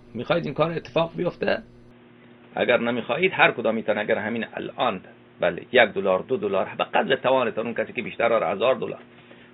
میخواید این کار اتفاق بیفته اگر نمیخواهید هر کدامیتان اگر همین الان بله یک دلار دو دلار به قدر توانتان اون کسی که بیشتر را هزار دلار